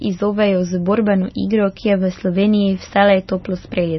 izzovejo z borbeno igro, ki je v Sloveniji vselej toplo sprejeta.